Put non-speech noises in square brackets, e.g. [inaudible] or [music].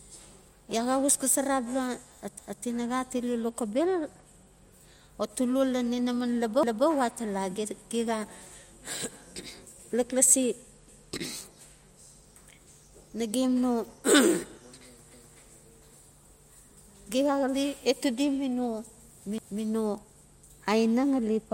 iaa xa xosxsoara abala tinaxa tile lokobel, o tulo ian inaman laba watala, gem xa [noise] laklasi [noise] nagen no [noise] ge xo xale etudin mi no-mi no aina ngali